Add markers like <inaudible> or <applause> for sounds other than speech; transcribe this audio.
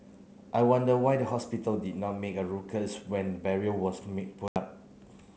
I wonder why the hospital did not make a <unintelligible> when barrier was <unintelligible> put up